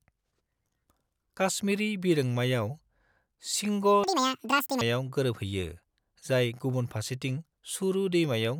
काश्मीरी बिरोंमायाव, शिंग' दैमाया द्रास दैमायाव गोरोबहैयो, जाय गुबुन फारसेथिं सुरू दैमायाव